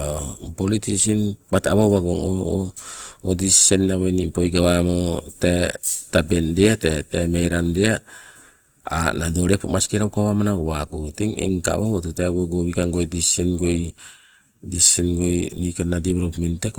politisen bat awa owagong o- o- o decision awoi ningpoi gawamo tee tabeng lea tee melang lea aa nado lepo maskela ukawamanawa owago, teng engka awa owatu tee awogoi wikangoi disisen goi, disisen goi niikanna development tee